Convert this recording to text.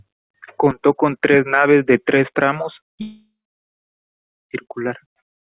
Contó con tres naves de tres tramos y semicircular.